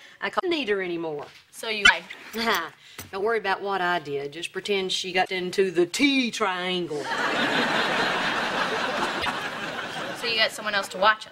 I need her anymore. So you lied. Ah, don't worry about what I did. Just pretend she got into the T triangle. so you got someone else to watch